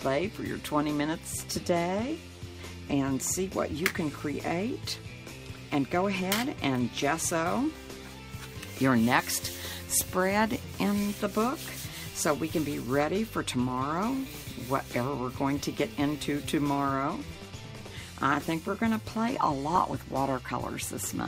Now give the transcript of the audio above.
play for your 20 minutes today and see what you can create. And go ahead and gesso your next spread in the book so we can be ready for tomorrow, whatever we're going to get into tomorrow. I think we're going to play a lot with watercolors this